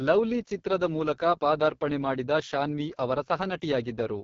Lovely ಚಿತ್ರದ ಮೂಲಕ ಪಾದಾರ್ಪಣೆ ಮಾಡಿದ ಶಾನ್ವಿ ಅವರ ಸಹನಟಿಯಾಗಿದ್ದರು.